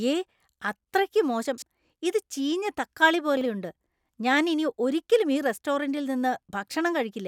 ഇയ്യേ! അത്രയ്ക്ക് മോശം! ഇത് ചീഞ്ഞ തക്കാളി പോലെയുണ്ട് , ഞാൻ ഇനി ഒരിക്കലും ഈ റെസ്റ്റോറന്‍റിൽ നിന്ന് ഭക്ഷണം കഴിക്കില്ല.